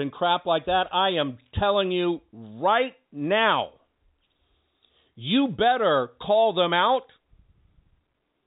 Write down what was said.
and crap like that, I am telling you right now, you better call them out